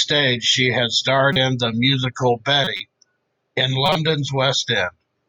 stage she has starred in the musical "Betty", in London's West End.